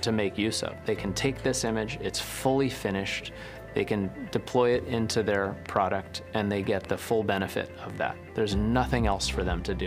to make use of. They can take this image, it's fully finished, they can deploy it into their product and they get the full benefit of that. There's nothing else for them to do.